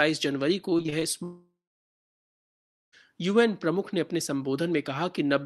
जनवरी को यह स्मरण यूएन प्रमुख ने अपने संबोधन में कहा कि 90